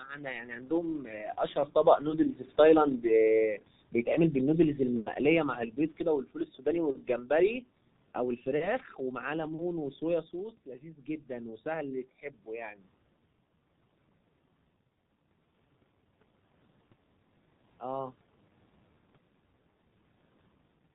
عنها يعني عندهم آه، اشهر طبق نودلز في تايلاند آه، بيتعمل بالنودلز المقليه مع البيض كده والفول السوداني والجمبري او الفراخ ومعاه ليمون وصويا صوص لذيذ جدا وسهل تحبه يعني اه